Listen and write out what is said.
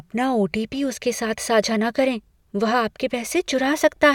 अपना O. T. P. उसके साथ साझा न करें। वह आपके पैसे चुरा सकता